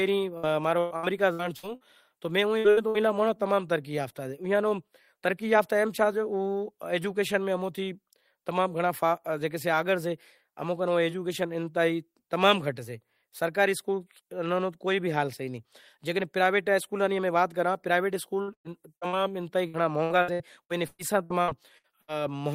شئے کہ وری پرماتما کرشے ایوو ٹیم آوی زاشے تعلیم گھر رو ایک بنیاد سے سجاگ سئے فائدو سے ایک نوکری میں سئے تو گوٹھ واڑاں نیں بھی خبر پڑشے کی یار واقعی فلانڑا رو سوکرو نوکری ماہ شے تو ایئے کوشش کرسیں پانجا